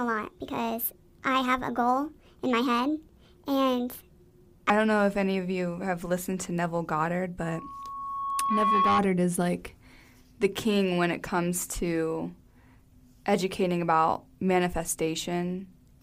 a lot because I have a goal in my head. And I don't know if any of you have listened to Neville Goddard, but Neville Goddard is like the king when it comes to educating about manifestation